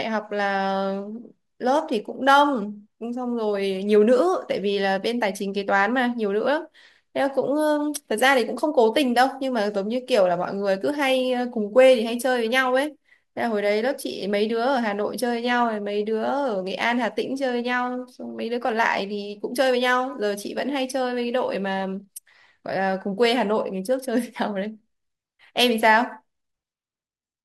đại học là lớp thì cũng đông, cũng xong rồi nhiều nữ, tại vì là bên tài chính kế toán mà, nhiều nữ lắm. Thế là cũng, ừm, thật ra thì cũng không cố tình đâu, nhưng mà giống như kiểu là mọi người cứ hay ờ, cùng quê thì hay chơi với nhau ấy. Thế là hồi đấy lớp chị mấy đứa ở Hà Nội chơi với nhau, rồi mấy đứa ở Nghệ An, Hà Tĩnh chơi với nhau, xong mấy đứa còn lại thì cũng chơi với nhau. Giờ chị vẫn hay chơi với cái đội mà gọi là cùng quê Hà Nội ngày trước chơi với nhau đấy. Em thì sao?